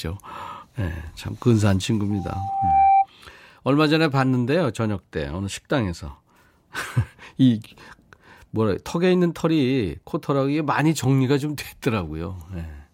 네, 참 근사한 친구입니다. 음. 얼마 전에 봤는데요, 저녁 때 어느 식당에서 이 뭐라 턱에 있는 털이 코털하기 에 많이 정리가 좀 됐더라고요. 네.